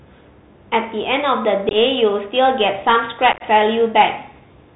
at the end of the day you'll still get some scrap value back